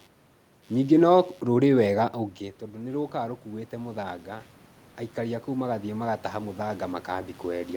Nyingĩ no rũrĩ wega ũngĩ tondũ nĩ rũkaga rũkuĩte mũthanga, aikari a kũu magathiĩ magataha mũthanga makambia kũwendia